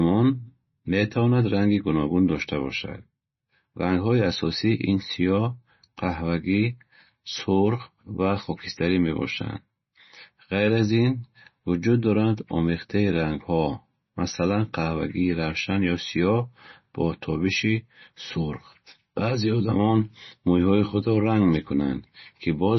одамон метавонад ранги гуногун дошта бошад. Рангҳои асосӣ ин сиёҳ, қаҳвагӣ, сурх ва хокистарӣ мебошанд. Ғайр аз ин, вуҷуд доранд омехтаи рангҳо, масалан қаҳвагии равшан ё сиёҳ бо тобиши сурх. Баъзе одамон мӯйи худро ранг мекунанд, ки боз